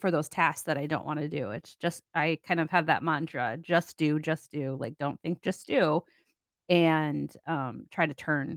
for those tasks that I don't want to do, it's just I kind of have that mantra: just do, just do. Like don't think, just do and um, try to turn